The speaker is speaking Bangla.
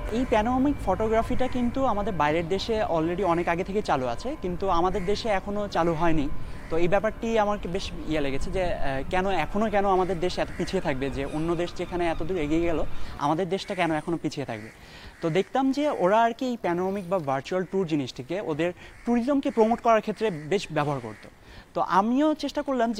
এই প্যানোরামিক ফটোগ্রাফিটা কিন্তু আমাদের বাইরের দেশে অলরেডি অনেক আগে থেকে চালু আছে কিন্তু আমাদের দেশে এখনও চালু হয়নি তো এই ব্যাপারটি আমাকে বেশ ইয়ে লেগেছে যে কেন এখনও কেন আমাদের দেশ এত পিছিয়ে থাকবে যে অন্য দেশ যেখানে এত দূর এগিয়ে গেল আমাদের দেশটা কেন এখনও পিছিয়ে থাকবে তো দেখতাম যে ওরা আর কি এই প্যানোমিক বা ভার্চুয়াল ট্যুর জিনিসটিকে ওদের ট্যুরিজমকে প্রমোট করার ক্ষেত্রে বেশ ব্যবহার করতো তো আমিও চেষ্টা করলাম যে